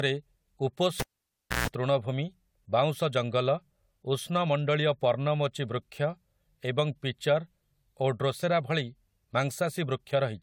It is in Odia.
ଉପୋଷ୍ଣମଣ୍ଡଳୀୟ ତୃଣଭୂମି, ବାଉଁଶ ଜଙ୍ଗଲ, ଉଷ୍ଣମଣ୍ଡଳୀୟ ପର୍ଣ୍ଣମୋଚୀ ବୃକ୍ଷ ଏବଂ ପିଚର୍ ଓ ଡ୍ରୋସେରା ଭଳି ମାଂସାଶୀ ବୃକ୍ଷ ରହିଛି